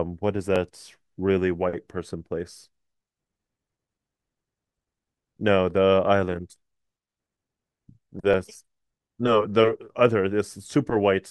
what is that really white person place? No, the island. The No, the other, this super whites.